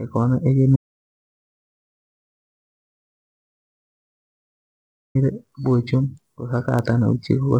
kaona eye manyire bochomu, atana uchiku